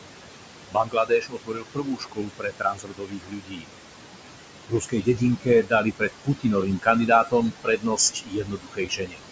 Bangladeš otvoril prvú školu pre transrodových ľudí. V ruskej dedinke dali pred Putinovým kandidátom prednosť jednoduchej žene.